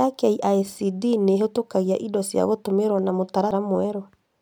ya KICD nĩhetũkagia indo cia gũtũmirwo na mũtaratara mwerũ